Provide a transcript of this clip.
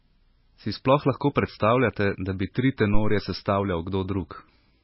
Si sploh lahko predstavljate, da bi tri tenorje sestavljal kdo drug?